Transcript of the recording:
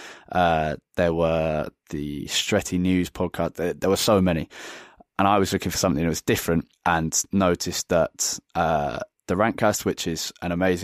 Uh, there were the Stretty News podcast. There, there, were so many. And I was looking for something that was different and noticed that uh, the Rantcast, which is an amazing